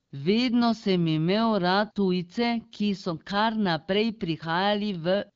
Vedno sem imel rad tujce, ki so kar naprej prihajali v